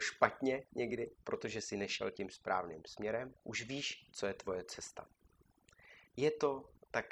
špatně někdy, protože jsi nešel tím správným směrem, už víš, co je tvoje cesta. Je to také